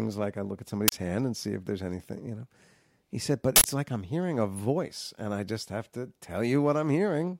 like I look at somebody's hand and see if there's anything, you know. He said, but it's like I'm hearing a voice and I just have to tell you what I'm hearing.